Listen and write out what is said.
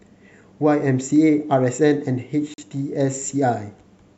Y M C A R S N and H T S C I